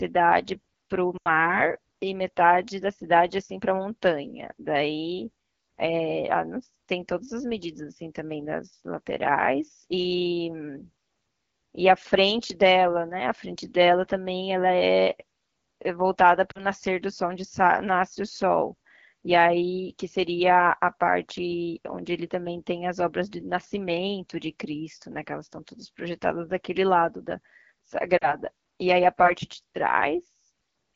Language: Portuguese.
cidade pro mar e metade da cidade assim pra montanha. Daí é, a- não s- tem todas as medidas assim também das laterais e, e a frente dela, né? A frente dela também ela é eh, voltada para nascer do sol, onde sa- nasce o sol. E aí, que seria a parte onde ele também tem as obras do nascimento de Cristo, né? Que elas estão todas projetadas daquele lado da sagrada. E aí, a parte de trás,